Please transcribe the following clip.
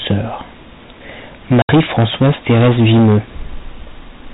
sœur, Marie Françoise Thérèse Vimeux.